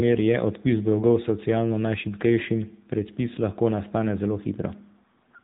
primer je odpis dolgov socialno najšibkejšim, predpis lahko nastane zelo hitro.